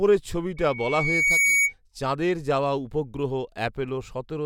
উপরের ছবিটা বলা হয়ে থাকে চাঁদের যাওয়া উপগ্রহ অ্যাপোলো সতেরো